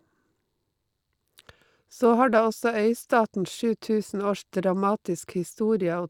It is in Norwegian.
Så har da også øystaten 7000 års dramatisk historie å